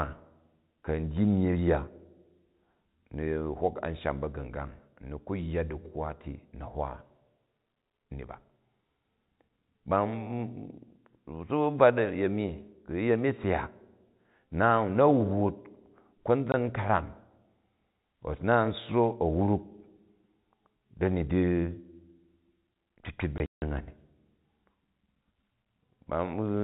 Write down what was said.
ku a̱n elyi myyi rya, n ni hok ansham ba̱gu̱ngang, n ni ku yya dikira ti na̱ hwa ni ba. Si wu bvat a̱yemi, ku nyemi syak non na wwut konzan ka̱ram ku̱ a̱ na n sso a̱ wruk dani di kpikpit ba̱nyring a ni. Ban